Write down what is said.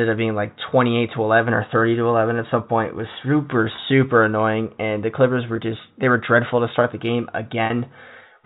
up being like 28 to 11 or 30 to 11 at some point. It was super super annoying, and the Clippers were just they were dreadful to start the game again,